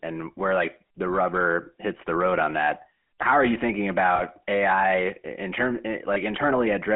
and where like the rubber hits the road on that, how are you thinking about AI in term eh, like internally at